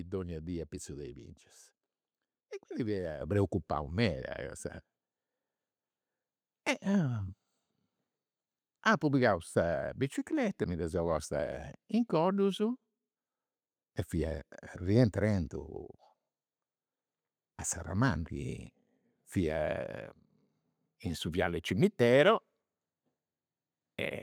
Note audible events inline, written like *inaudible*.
donnia dì apitzus de i' bingias. E quindi fia preocupau meda po sa. *hesitation* *unintelligible* Apu pigau sa bicicreta, mi dda seu posta in coddus, e fia rientrendu a Serramanna, fia in su viale cimitero e